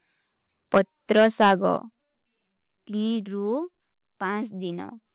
ପତ୍ର ସାଗଃ କ୍ଲୀ ଦୂ ପାଂଚ ଦିନା